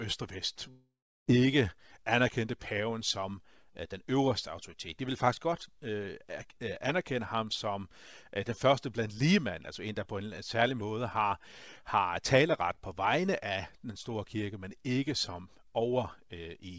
øst og vest, ikke anerkendte paven som Øh, den øverste autoritet. De vil faktisk godt øh, øh anerkende ham som øh, den første blandt mand, altså en, der på en særlig måde har, har taleret på vegne af den store kirke, men ikke som over øh, i